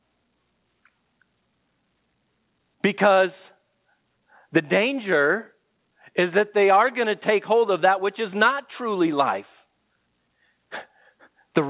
Because the danger is that they are going to take hold of that which is not truly life. The